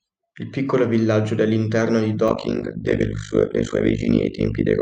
Il piccolo villaggio dell'interno di Docking deve le sue origini ai tempi dei